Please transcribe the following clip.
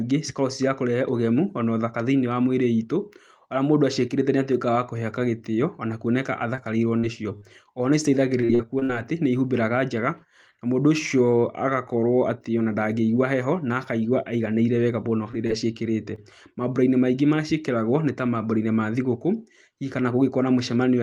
kaingĩ cikoragwo irĩ cia kũrehe ũgemu kana ũthaka thĩiniĩ wa mĩrĩ itũ, ona mũndũ aciĩkĩrĩte nĩ atuĩkaga wa kũheka gĩtĩo ona kuoneka athakarĩirwo nĩcio. O ho nĩ citeithagĩrĩria kuona atĩ nĩ cihumbĩraga njaga, na mũndũ ũcio agakorwo atĩ ona ndangĩgua heho, ona akaigua aiganĩire wega mũno rĩrĩa aciĩkĩrĩte. Mambura-inĩ maingĩ marĩa ciĩkĩragwo nĩ ta mambura-inĩ ma thigũkũ, hihi kana kũngĩkorwo na mĩcemanio